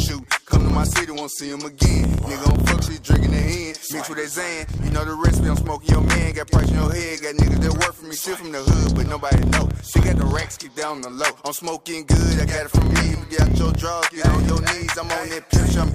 won't see him again. Nigga on fuck She drinking the hand, Mix with that Xan. You know the recipe, I'm smoking your man. Got price in your head, got niggas that work for me. Shit from the hood, but nobody know. She got the racks, keep down the low. I'm smoking good, I got it from me. But get out your drugs, get on your knees. I'm on that pimp, I'm